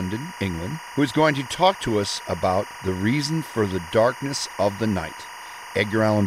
London, England, who is going to talk to us about The Reason for the Darkness of the Night Edgar Allan